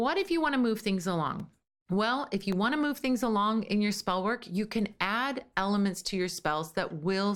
if you want to move things along? Well, if you want to move things along in your spell work, you can add elements to your spells that will